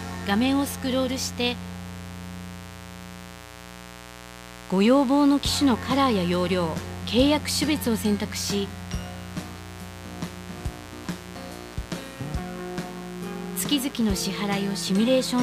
画面をスクロールして「ご要望の機種のカラーや容量契約種別を選択し月々の支払いをシミュレーショ